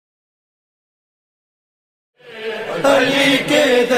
अली के दर पर अली के